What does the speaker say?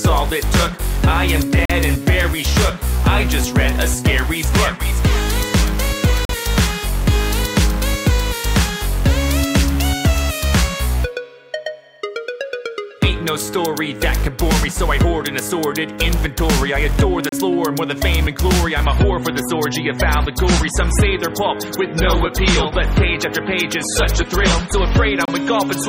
all it took I am dead and very shook I just read a scary book no story that can bore me So I hoard an assorted inventory I adore this lore more than fame and glory I'm a whore for this orgy of allegory Some say they're pulp with no appeal But page after page is such a thrill So afraid I would gulp and swallow